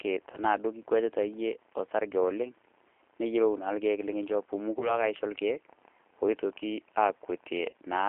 tanaa duo kikwetita iyie osarge oleng', neyioulou naa ilkeek lekilo aisho pee mikincho ilkeek oitoki aakwetie naa